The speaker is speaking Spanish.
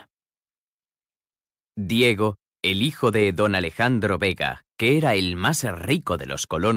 Diego, el hijo de don Alejandro Vega, que era el más rico de los colonos